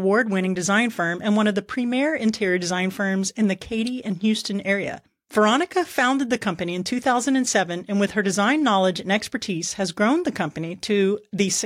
award winning design firm and one of the premier interior design firms in the Katy and Houston area. Veronica founded the company in 2007 and with her design knowledge and expertise has grown the company to the